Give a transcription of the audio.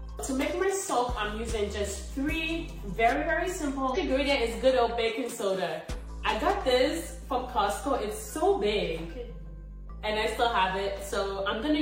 to make my soap, I'm using just three very, very simple ingredient is good old baking soda. I got this from Costco. It's so big. And I still have it. So I'm gonna